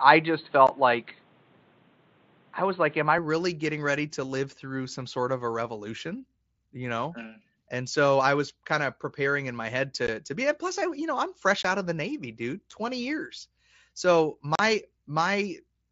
I just felt like I was like, am I really getting ready to live through some sort of a revolution? You know? Mm. And so I was kind of preparing in my head to to be and plus I you know I'm fresh out of the navy dude 20 years. So my my